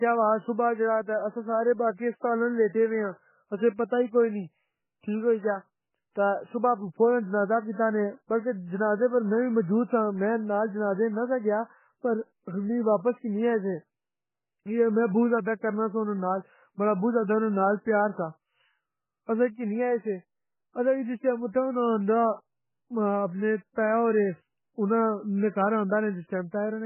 ہویا صبح جیڑا تے اسساں سارے پاکستان اچ لیٹے نیاں اسساں پتہ ای کوئی نہیں، ٹھیک ہوئی یا؟ تے صبح فوراً جنازہ کیتا نے، بلکے میں وی جنازے اچ موجود ساں میں نال جنازے تے نیا سا گیا، پر کیں کی واپس کننی آئے سے۔ میں باووں زیادہ کرنا ساں اننا نال، ماڑا باوں زیادہ اننا نے نال پیار سا۔ اسساں کننی آئے سے، پتہ نی جس ٹائم اتھاں ہونا جیڑے اپنے طہر اوریں، اننا جدھوں نکالی آندا اے، جس ٹائم طائر ہونے